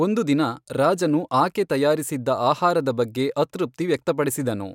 ಒಂದು ದಿನ, ರಾಜನು ಆಕೆ ತಯಾರಿಸಿದ್ದ ಆಹಾರದ ಬಗ್ಗೆ ಅತೃಪ್ತಿ ವ್ಯಕ್ತಪಡಿಸಿದನು.